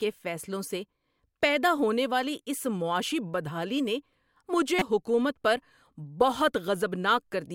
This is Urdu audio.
کے فیصلوں سے پیدا ہونے والی اس معاشی بدحالی نے مجھے حکومت پر بہت غضبناک کر